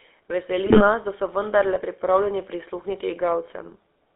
Veseli nas, da so vendarle pripravljeni prisluhniti igralcem.